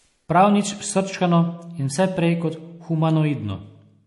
Prav nič srčkano in vse prej kot humanoidno.